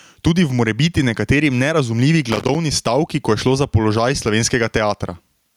Tudi v morebiti nekaterim nerazumljivi gladovni stavki, ko je šlo za položaj slovenskega teatra.